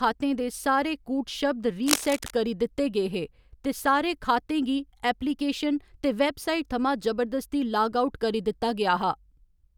खातें दे सारे कूटशब्द रीसैट करी दित्ते गे हे, ते सारे खातें गी एप्लिकेशन ते वैबसाइट थमां जबरदस्ती लाग आउट करी दित्ता गेआ हा।